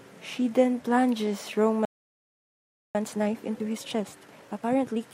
She then plunges Roman's knife into his chest, apparently